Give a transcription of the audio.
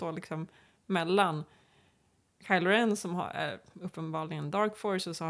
står liksom mellan Kylo Ren som har, är eh, uppenbarligen Dark Force och så